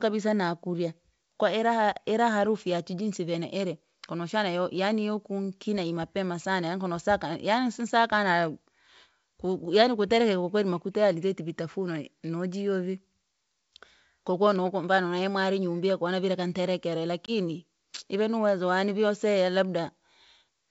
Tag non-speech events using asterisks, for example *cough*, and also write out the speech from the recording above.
kabisa na kurya, kwa iraha iraha harufu yachu jinsi vyeneiri, kuno shana yo- yaani huku nkina imapema sana yaani nkonosaka ye- yaani sensaka anau, kuku yaani ukuterekera kwakweri makuta ya alizeti vitafumwa no- nojijo vii. Kwakuwa nokwamfano nayimwari inyumbi yakuona vile nkaterekere, lakini *noise* ive ni uwezo wani vii waseya labda,